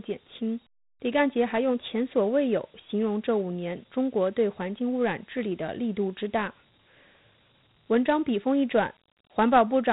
减轻。李干杰还用“前所未有”形容这五年中国对环境污染治理的力度之大。文章笔锋一转，环保部